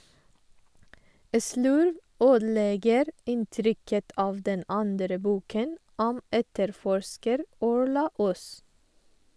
Slurv ødelegger inntrykket av den andre boken om etterforsker Orla Os.